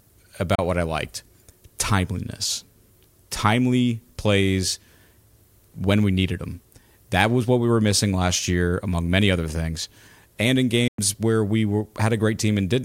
about what I liked timeliness. Timely plays when we needed them. That was what we were missing last year, among many other things. And in games where we were, had a great team and didn't